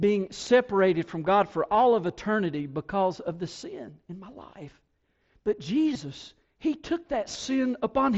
being separated from God for all of eternity because of the sin in my life. But Jesus, He took that sin upon